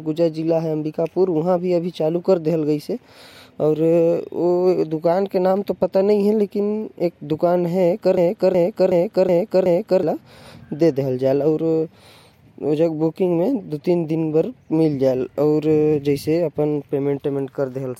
म भी चालू होगईस हवे।